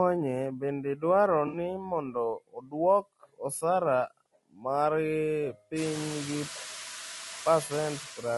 konye bende dwaro ni mondo odwok osara margi piny gi pasent 20.